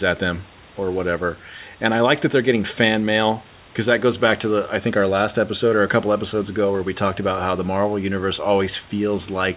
at them or whatever. And I like that they're getting fan mail because that goes back to the I think our last episode or a couple episodes ago where we talked about how the Marvel universe always feels like